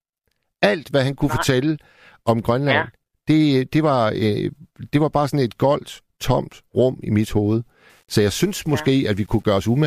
Alt, hvad han kunne Nej. fortælle om Grønland, ja. det, det, var, øh, det var bare sådan et goldt, tomt rum i mit hoved. Så jeg synes måske, ja. at vi kunne gøre os